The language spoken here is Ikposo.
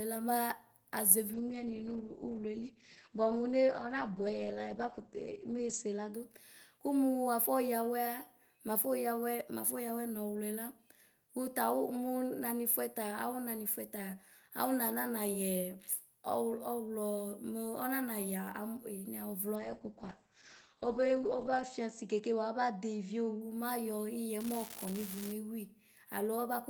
la mɛɛ aʒɛvi umiani nu uwlu uwluelu. Buamuonee ɔnabuɛyɛ la ɛba kutue meseladu. Kumuu aƒoyɔwɛ mafoyɔwɛ mafoyɔwɛ nɔɣlɔɛ la; wutua mu nanifuɛ ta, awunanifuɛ taa, awuna nanayɛ ɔɣl ɔɣlɔɔ nu ɔnanayɛ am. e ɔvlɔaɛku koa. Ɔbem ɔbafiɔsi keke ba ɔbadɛ ivieoowu mayɔ iɣɛ mɔykɔ nivu mewi, alo ɔbakutu